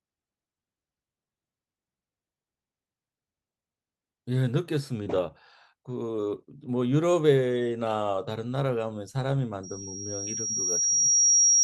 예, 느꼈습니다. 그 뭐 유럽이나 다른 나라 가면 사람이 만든 문명 이런 거가 참 아,